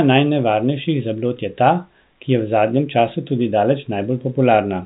najnevarnejših zablod je ta, ki je v zadnjem času tudi daleč najbolj popularna.